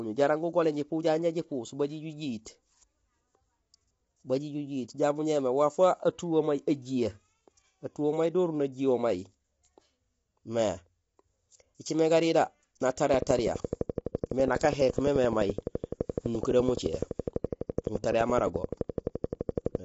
jaraam gugoléén jipú jaju jaraam jipuus ba jiju jiyiif. Jambi uñéér mé waaf wa atuhee may ajihé. Atuhee may déru najihool may mé. Ēcimé garira natariya tariya, mé nak ahéék mémé may munukuréén mucé, mutariya mara go